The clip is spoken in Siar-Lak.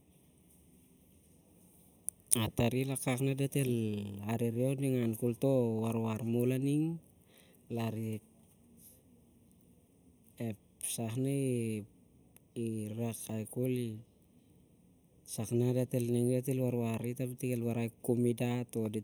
Ah- tari iwakak nah dat el arehreh on ningan toh warwar mol aning larep, ep sah nah irarakai khol sak nah dat aning ap dit warai kukumi dat